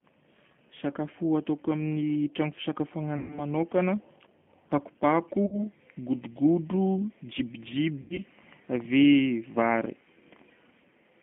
Sakafo ataoko amin'ny tragno fisakafoagnana manokagna: pakopako, godrogodro, jibijiby, ave vary.